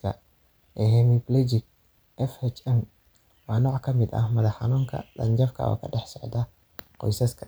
ee hemiplegic (FHM) waa nooc ka mid ah madax xanuunka dhanjafka oo ka dhex socda qoysaska.